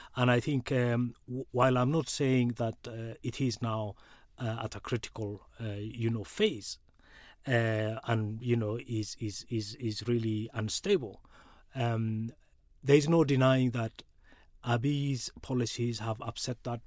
And I think um, w- while I'm not saying that uh, it is now uh, at a critical, uh, you know, phase, uh, and you know, is is is is really unstable. Um, there is no denying that Abiy's policies have upset that